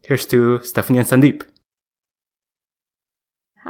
here's to Stephanie and Sandeep.